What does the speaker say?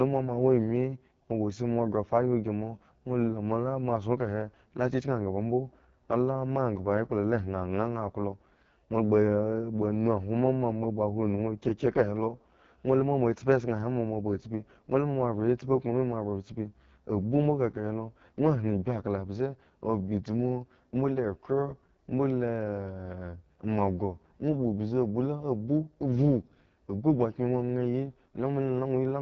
lu la moa khabo ekpla chki win nha klo moa kpho mbo la moa khabo ekpla chki win nha nha klo moa khpo mun hwon mama moa khpa hwo nuŋ kyekye kahe lo ŋwo luma moa tspi moa kpha tspi ŋwo luma moa vhen tspi akuŋ moa vhen tspi bu mbo kakahe lo ŋwo ibye akla mbzee abatmu mbole ekhro mbole makho ŋwo ba azu abu, abu ovhu abu kph khren nyonyen yi la mile la ŋwo la